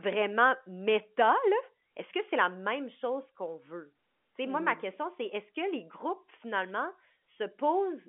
vraiment méta, est-ce que c'est la même chose qu'on veut? sais moi, ma mmh question, c'est est-ce que les groupes, finalement, se posent